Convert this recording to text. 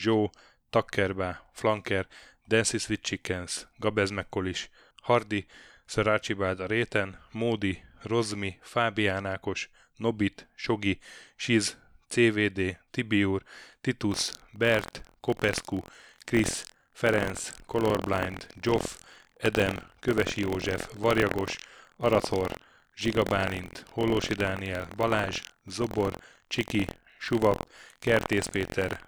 Zsó, Takkerbá, Flanker, Dancis with Chickens, Gabez Mekkolis, Hardi, Szarácsibád a réten, Módi, Rozmi, Fábián Ákos, Nobit, Sogi, Siz, CVD, Tibiur, Titus, Bert, Kopescu, Krisz, Ferenc, Colorblind, Joff, Edem, Kövesi József, Varjagos, Arathor, Zsiga Bálint, Hollósi Dániel, Balázs, Zobor, Csiki, Suvap, Kertész Péter,